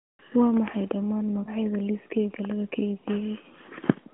Waa maxay dhammaan magacyada liiskayga la kaydiyay?